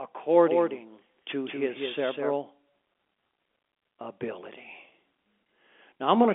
according to his several ability. Now, I'm going